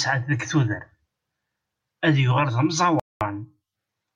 yesεa-t deg tudert : ad yuɣal d ameẓẓawan.